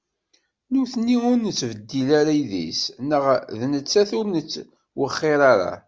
D nutni ur nettbeddil ara idis, neɣ d nettat ur nttwexxir ara?